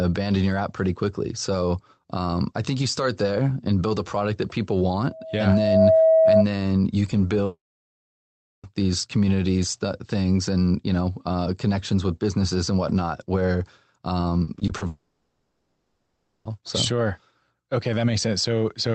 abandon your app pretty quickly. So um, I think you start there and build a product that people want. Yeah. And then and then you can build these communities things and you know uh, connections with businesses and whatnot where um, you provide well so sure okay that makes sense so